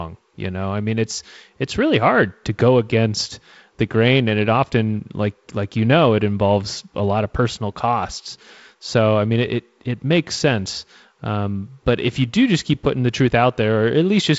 you know i mean it's it's really hard to go against the grain and it often like like you know it involves a lot of personal costs so i mean it it makes sense um, but if you do just keep putting the truth out there or at least just